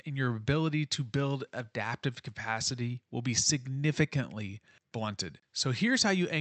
and your ability to build adaptive capacity will be significantly blunted. So here's how you anchor